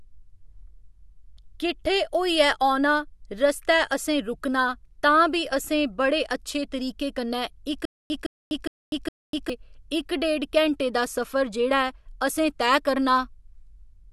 किट्ठे होइयै औना रस्तै असें रुकना तां बी असें बड़े अच्छे तरीके कन्नै इक इक डेढ़ घैण्टे दा सफर जेह्‌ड़ा ऐ असें तैऽ करना